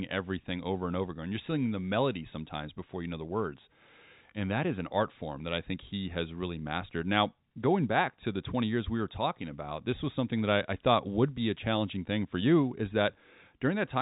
everything over and over again. You're singing the melody sometimes before you know the words, and that is an art form that I think he has really mastered. Now going back to the 20 years we were talking about, this was something that I, I thought would be a challenging thing for you is that during that time